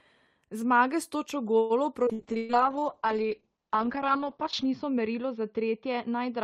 Zmage s točo golov proti Triglavu ali Ankaranu pač niso merilo za tretje